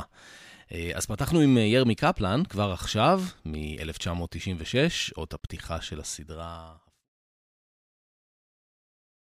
אה, אז פתחנו עם אה, ירמי קפלן, כבר עכשיו, מ-1996, אות הפתיחה של הסדרה הפוך, זוכרים אותה? ירמי קפלן